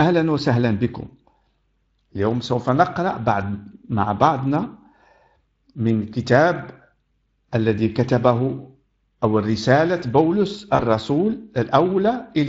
فأهلا وسهلا بكم اليوم سوف نقرأ بعد مع بعضنا من كتاب الذي كتبه أو رسالة بولس الرسول الأولى إلى